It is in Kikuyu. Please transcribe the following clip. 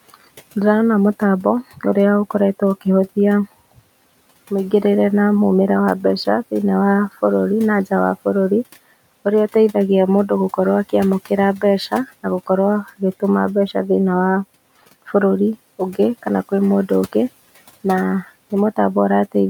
Ndĩrona mũtambo ũrĩa ũkoretwo ũkĩhũthia mũingĩrĩre na mumĩre wa mbeca thĩiniĩ wa bũrũri na nja wa bũrũri ũria ũteithagia mũndũ gũkorwo akĩamũkĩra mbeca, na gũkorwo agĩtũma mbeca thĩiniĩ wa bũrũri ũngĩ kana kwĩ mũndũ ũngĩ , na nĩ mũtambo ũrateithia